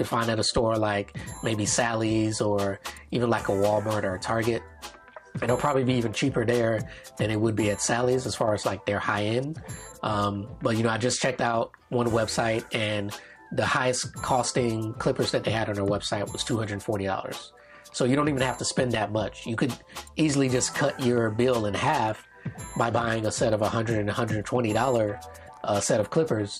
find at a store like maybe Sally's or even like a Walmart or a Target. And it'll probably be even cheaper there than it would be at Sally's as far as like their high end. Um, but you know, I just checked out one website and the highest costing clippers that they had on their website was $240. So you don't even have to spend that much. You could easily just cut your bill in half by buying a set of 100 and 120 dollar uh, set of clippers,